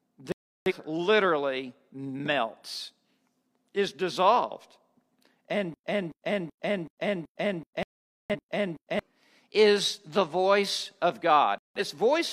the literally melts, is dissolved, and is the voice of God! this voice